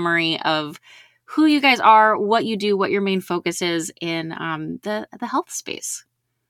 summary of who you guys are what you do what your main focus is in um, the the health space